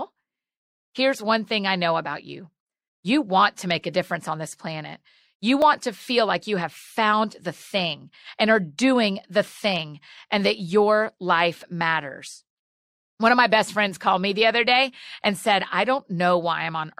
Here's one thing I know about you you want to make a difference on this planet. You want to feel like you have found the thing and are doing the thing and that your life matters. One of my best friends called me the other day and said, I don't know why I'm on